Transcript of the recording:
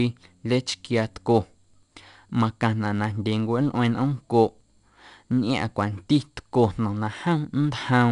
liaachquiaa tco macaⁿnaꞌ najndyeencwe nlꞌueeⁿ nꞌoomncoꞌ nntꞌiaⁿꞌaⁿ cwanti tco jnom na nntjoom